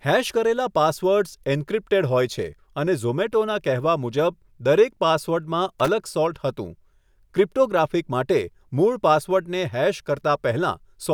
hash કરેલા passwords encrypted હોય છે, અને ઝોમેટોના કહેવા મુજબ, દરેક પાસવર્ડમાં અલગ 'સોલ્ટ' હતું, ક્રિપ્ટોગ્રાફિક માટે, મૂળ પાસવર્ડને હેશ કરતા પહેલા